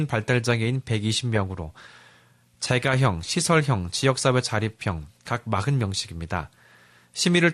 발달장애인 120명으로 재가형, 시설형, 지역사회 자립형 각 40명씩입니다. 심의를